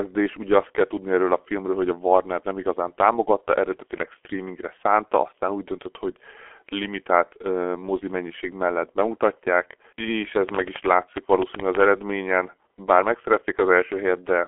kezdés, ugye azt kell tudni erről a filmről, hogy a Warner nem igazán támogatta, eredetileg streamingre szánta, aztán úgy döntött, hogy limitált ö, mozi mennyiség mellett bemutatják, és ez meg is látszik valószínű az eredményen, bár megszerezték az első helyet, de